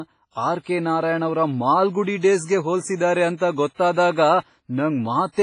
RK. Narayan ಅವ್ರ ಮಾಲ್ಗುಡಿ ಡೇಸ್ಗೆ ಹೋಲ್ಸಿದಾರೆ ಅಂತ ಗೊತ್ತಾದಾಗ ನಂಗ್ ಮಾತೇ